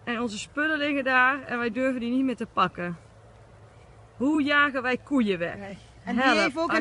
En onze spullen liggen daar en wij durven die niet meer te pakken. Hoe jagen wij koeien weg? En die heeft ook een